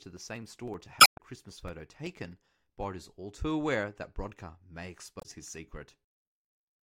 to the same store to have Christmas photo taken, Bart is all too aware that Brodka may expose his secret.